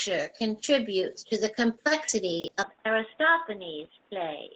contributes to the complexity of Aristophanes' plays.